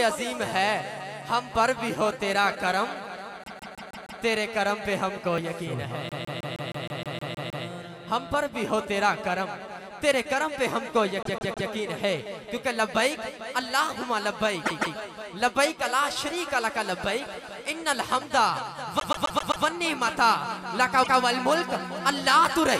अजीम है हम पर भी हो तेरा करम तेरे करम पे हमको यकीन है हम पर भी हो तेरा करम तेरे करम पे हमको यकीन है क्योंकि लबैक अल्लाह लब्बैक लबैक अला शरीक अला लबैक इन हमदा वन्नी मता लका वल मुल्क अल्लाह तू